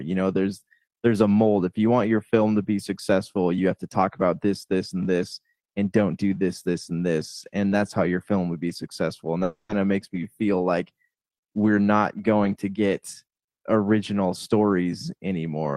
You know, there's there's a mold. If you want your film to be successful, you have to talk about this, this, and this and don't do this, this, and this. And that's how your film would be successful. And kind of makes me feel like we're not going to get original stories anymore.